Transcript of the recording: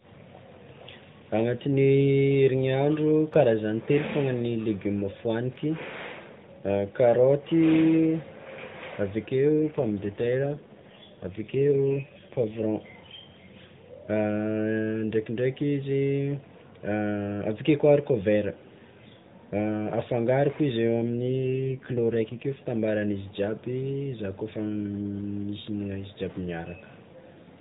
Agnatin'ny herigniandro, karazany telo fôgna legioma tegna fihoaniky: karaoty, avekeo pomme de terra avekeo poivron, ndraikindraiky izy aveke koa arikôvera afangariko izy eo amin'ny kilao raika ake fitambaran'izy jiaby zah kôfa mihignagna izy jiaby miaraka.